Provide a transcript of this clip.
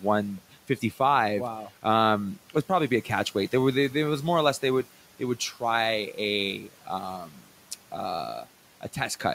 155. Wow. Um, it would probably be a catch weight. There were, there was more or less they would, they would try a, um, uh, a test cut